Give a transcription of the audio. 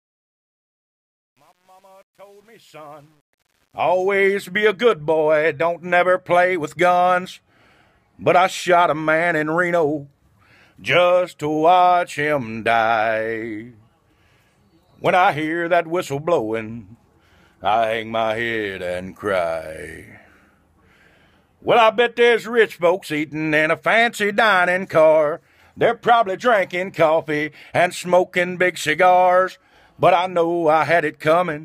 just a baby, my mama told me, son, always be a good boy, don't never play with guns. But I shot a man in Reno just to watch him die. When I hear that whistle blowing, I hang my head and cry. Well, I bet there's rich folks eating in a fancy dining car. They're probably drinking coffee and smoking big cigars. But I know I had it coming.